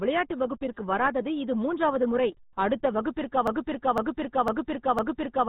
விளையாட்டு வகுப்பிற்கு வராதது இது மூன்றாவது முறை, அடுத்த வகுப்பிற்கு